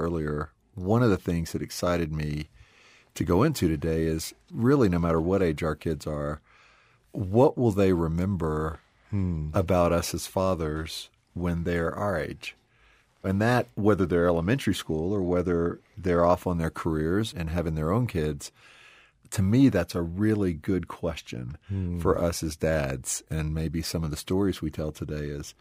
earlier, one of the things that excited me to go into today is really no matter what age our kids are, what will they remember hmm. about us as fathers when they're our age? And that, whether they're elementary school or whether they're off on their careers and having their own kids, to me, that's a really good question hmm. for us as dads. And maybe some of the stories we tell today is